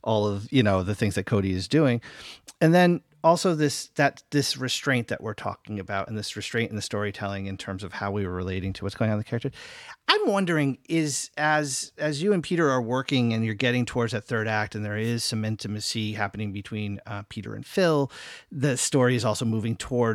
all of you know the things that Kodi is doing and then also this that this restraint that we're talking about and this restraint in the storytelling in terms of how we were relating to what's going on in the character i'm wondering is as as you and peter are working and you're getting towards that third act and there is some intimacy happening between uh, peter and phil the story is also moving towards